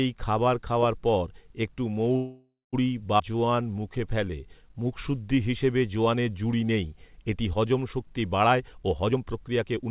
খাবার খাওয়ার পর একটু মৌড়ি বা জোয়ান মুখে ফেলে৷ মুখশুদ্ধি হিসেবে জোয়ানের জুড়ি নেই ৷এটি হজম শক্তি বাড়ায় ও হজম প্রক্রিয়াকে